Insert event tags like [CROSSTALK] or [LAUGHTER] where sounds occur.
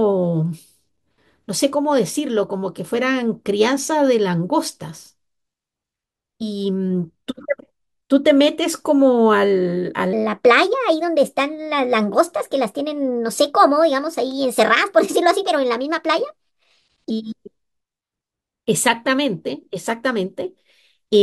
como, no sé cómo decirlo, como que fueran crianza de langostas. Y mm, tú te metes como al, a la playa, ahí donde están las langostas, que las tienen, no sé cómo, digamos, ahí encerradas, por [LAUGHS] decirlo así, pero en la misma playa. Y exactamente, exactamente.